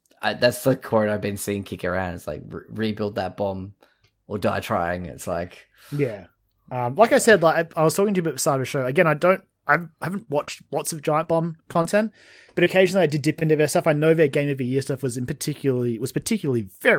I, that's the quote I've been seeing kick around. It's like re- rebuild that bomb or die trying. It's like yeah, um, like I said, like I, I was talking to you about the side of the show. Again, I don't, I haven't watched lots of Giant Bomb content, but occasionally I did dip into their stuff. I know their Game of the Year stuff was in particularly was particularly very